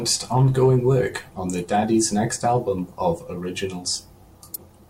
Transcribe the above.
ongoing work on the Daddies' next album of originals.